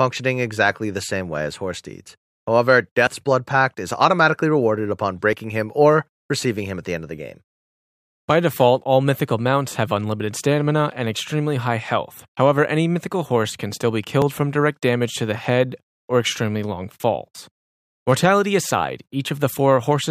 functioning exactly the same way as horse deeds. However, Death's blood pact is automatically rewarded upon breaking him or receiving him at the end of the game. By default, all mythical mounts have unlimited stamina and extremely high health. However, any mythical horse can still be killed from direct damage to the head or extremely long falls. Mortality aside, each of the four horses